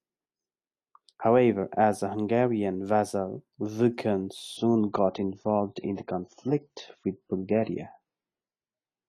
However, as a Hungarian vassal, Vukan soon got involved in the conflict with Bulgaria.